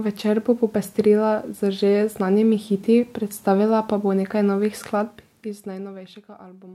Večer bo popestrila z že znanimi hiti, predstavila pa bo nekaj novih skladb iz najnovejšega albuma.